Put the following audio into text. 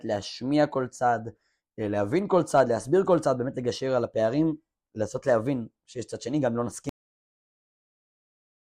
להשמיע כל צד, אה, להבין כל צד, להסביר כל צד, באמת לגשר על הפערים, לנסות להבין שיש צד שני, גם לא נסכים